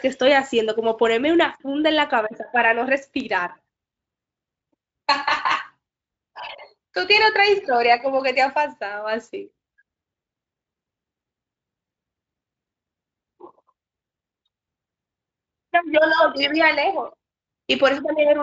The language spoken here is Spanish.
que estoy haciendo, como ponerme una funda en la cabeza para no respirar. Tú tienes otra historia, como que te ha pasado así. No, Yo no, yo vivía lejos. Y por eso también era